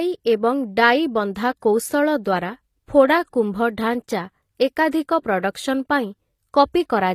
ଏବଂ ଡାଇ ବନ୍ଧା କୌଶଳ ଦ୍ୱାରା, ଫୋଡ଼ା କୁମ୍ଭ ଢାଞ୍ଚା ଏକାଧିକ ପ୍ରଡକ୍ସନ୍ ପାଇଁ କପି କରାଯାଏ